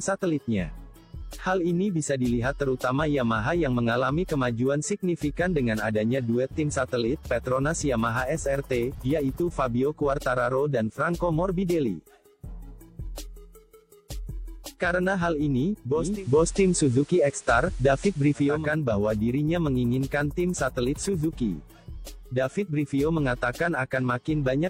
satelitnya. Hal ini bisa dilihat terutama Yamaha yang mengalami kemajuan signifikan dengan adanya duet tim satelit Petronas Yamaha SRT, yaitu Fabio Quartararo dan Franco Morbidelli. Karena hal ini, bos tim Suzuki X-Star, David Brivio mengatakan bahwa dirinya menginginkan tim satelit Suzuki. David Brivio mengatakan akan makin banyak